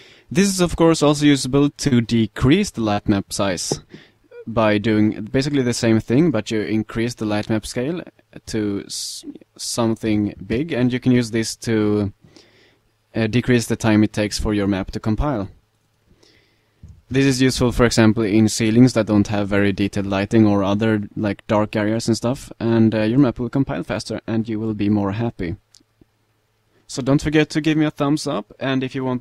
This is of course also usable to decrease the light map size by doing basically the same thing, but you increase the light map scale to something big, and you can use this to uh, decrease the time it takes for your map to compile. This is useful, for example, in ceilings that don't have very detailed lighting or other like dark areas and stuff, and uh, your map will compile faster, and you will be more happy. So don't forget to give me a thumbs up, and if you want